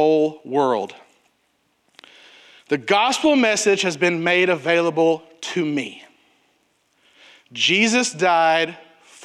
whole world. The gospel message has been made available to me. Jesus died for